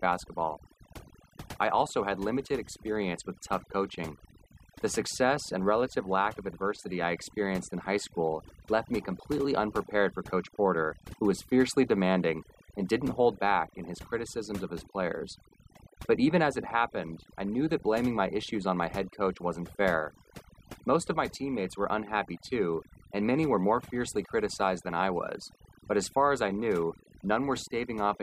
basketball. I also had limited experience with tough coaching. The success and relative lack of adversity I experienced in high school left me completely unprepared for Coach Porter, who was fiercely demanding and didn't hold back in his criticisms of his players. But even as it happened, I knew that blaming my issues on my head coach wasn't fair. Most of my teammates were unhappy too, and many were more fiercely criticized than I was. But as far as I knew, none were staving off